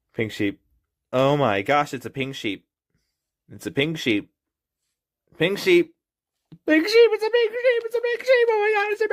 pink sheep. Oh my gosh, it's a pink sheep. It's a pink sheep. Pink sheep. Pink sheep, it's a pink sheep, it's a pink sheep. Oh my god, it's a